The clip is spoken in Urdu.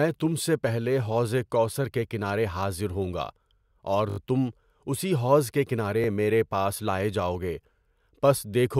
میں تم سے پہلے حوض کوثر کے کنارے حاضر ہونگا اور تم اسی حوض کے کنارے میرے پاس لائے جاؤگے۔ پس دیکھو